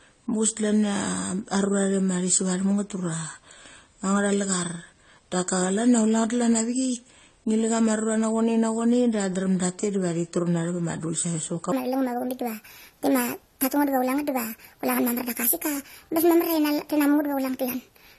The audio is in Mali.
muchaves de chlan cha rura thi ma seva them nget, ura angtha lechar. Daka chlan cho chule nget chlan a vikai, ngil lu chama rura nachonea nachoena de cha drem tha tet diva thi trut nava ma dul save sevek kama telengnem a vem bik diva. tima ta tu nget diva chule nget diva kulenget mamar daka si ka bes mamar cha thi namunget diva chule nget klan.